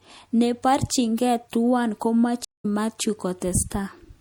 Neborchinke tuwan komoche Mathew kostake2